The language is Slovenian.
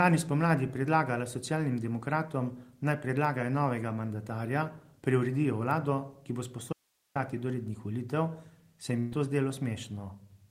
lani spomladi predlagala socialnim demokratom, naj predlagajo novega mandatarja, preuredijo vlado, ki bo sposobna vzdržati do rednih volitev, se jim je to zdelo smešno.